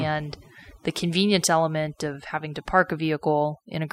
And the convenience element of having to park a vehicle in a